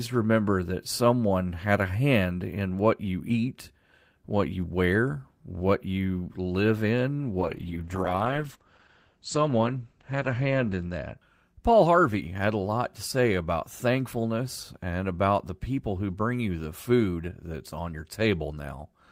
remember that someone had a hand in what you eat, what you wear, what you live in, what you drive. Someone had a hand in that. Paul Harvey had a lot to say about thankfulness and about the people who bring you the food that's on your table now.